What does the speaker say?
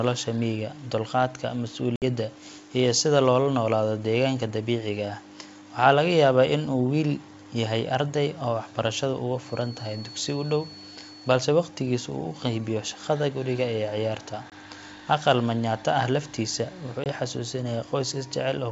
nolosha miyiga –dulqaadka, masuuliyadda, iyo sida loola noolaado deegaanka dabiiciga ah. Waxaa laga yaabaa in uu wali yahay arday, oo waxbarashadu uga furan tahay dugsi u dhow, balse waqtigiisa uu u qaybiyo shaqada guriga iyo ciyaarta. Aqal Manyatta ah laftiisa wuxuu xasuusinayaa qoys is jecel oo